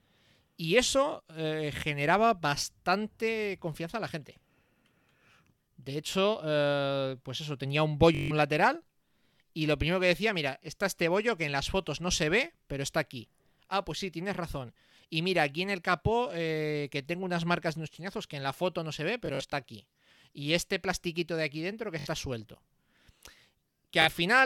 Y eso eh, generaba bastante confianza a la gente. De hecho, eh, pues eso, tenía un bollo un lateral y lo primero que decía, mira, está este bollo que en las fotos no se ve, pero está aquí. Ah, pues sí, tienes razón. Y mira, aquí en el capó que tengo unas marcas de unos chinazos que en la foto no se ve, pero está aquí. Y este plastiquito de aquí dentro que está suelto que al final